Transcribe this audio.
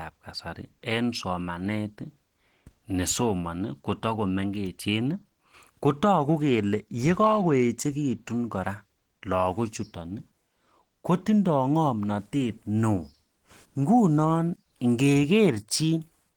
ab kasari en somanet nesomani kotakomengech kotaku kele yakakoechekitu kora lakochuton kotindoi ngomnatet neo ngunon ngekeerchin